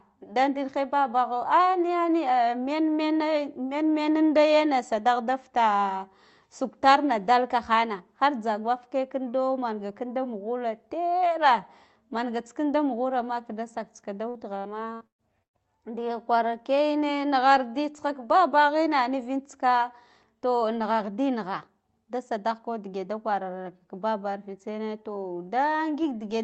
da ndilkhe babogho ah niya niya men men mene ndi yane sadagh da fita suktar na dalla khan khar tsagurvke ƙindo manga ƙindo mughulo teerhe mangets kindo mughun ma khide saksa witgha ma ɗige gwaskene naghartsi diya naghardita kle baba gha nivi ntska to naghandi nagha da sadagh ko dige da gwara babir fitse yane to da ngik dige